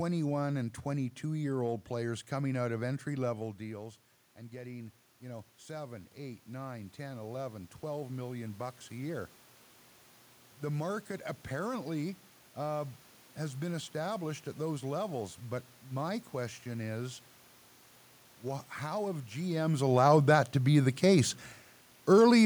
21 and 22 year old players coming out of entry level deals and getting you know 7 8 9 10 11 12 million bucks a year the market apparently uh, has been established at those levels but my question is wh- how have gms allowed that to be the case early